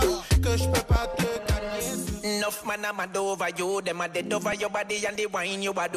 que je peux pas te gagner? Enough man, I'm mad over you. Them a dead over your body and the wine you